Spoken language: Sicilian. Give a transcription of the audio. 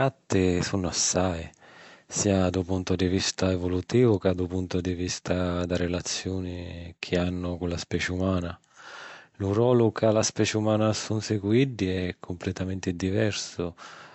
jatti sunnu assai, sia dû puntu di vista evulutivu ca dû puntu di vista dâ rilaziuni chi hannu cu la speci umana. Lu rolu ca la speci umana assunsi cu iddi è cumplitamenti diversu